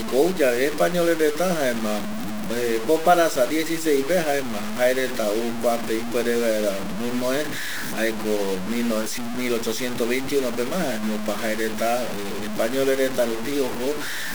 ereiko ou yape españoles reta jaema poparasa dieciseispe jaema jaereta ou kuape ipuere vaera guinoe jaeko mil nove mil ochociento veinti unopema jaema opa jaereta españoles reta rupi ojo